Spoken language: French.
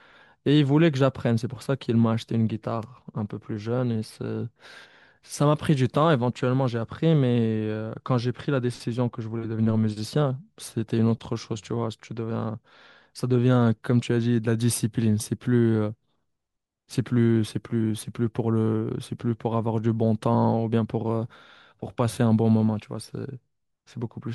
Et il voulait que j'apprenne, c'est pour ça qu'il m'a acheté une guitare un peu plus jeune. Et c'est- ça m'a pris du temps, éventuellement j'ai appris, mais euh, quand j'ai pris la décision que je voulais devenir musicien, c'était une autre chose, tu vois. Tu deviens, ça devient, comme tu as dit, de la discipline. C'est plus, euh, c'est plus, c'est plus, c'est plus pour le, c'est plus pour avoir du bon temps ou bien pour. euh, pour passer un bon moment, tu vois, c'est c'est beaucoup plus